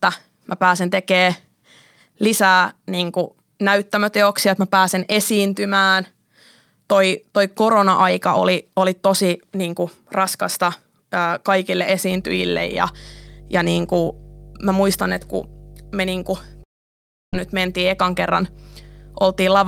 mä pääsen tekemään lisää niin kuin näyttämöteoksia, että mä pääsen esiintymään. Toi, toi korona-aika oli, oli tosi niin kuin raskasta ää, kaikille esiintyjille ja, ja niin kuin, mä muistan, että kun me niin kuin nyt mentiin ekan kerran, oltiin lavalla